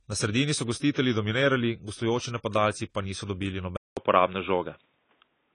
Na sredini so gostitelji dominirali, gostujoči napadalci pa niso dobili nobene uporabne žoge.